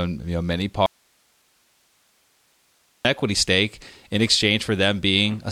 owned you know many parks, equity stake in exchange for them being a